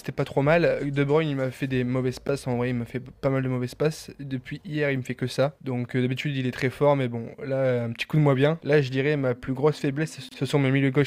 c'était pas trop mal. De Bruyne il m'a fait des mauvaises passes, en vrai il m'a fait pas mal de mauvais passes. Depuis hier il me fait que ça, donc euh, d'habitude il est très fort, mais bon là un petit coup de moi bien. Là je dirais ma plus grosse faiblesse ce sont mes milieux gauche